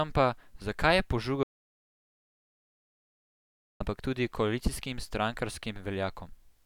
pa, zakaj je požugal ampak tudi koalicijskim strankarskim veljakom?